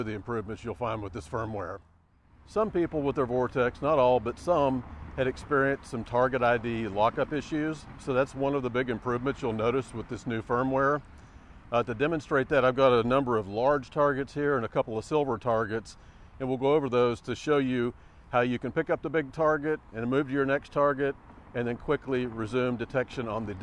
of the improvements you'll find with this firmware. Some people with their Vortex, not all, but some, had experienced some target ID lockup issues. So that's one of the big improvements you'll notice with this new firmware. Uh, to demonstrate that, I've got a number of large targets here and a couple of silver targets, and we'll go over those to show you how you can pick up the big target and move to your next target, and then quickly resume detection on the